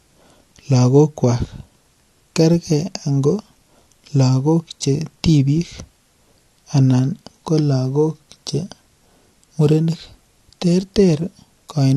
lagokwak kerker ango lagok chetibik anan ko murenik terter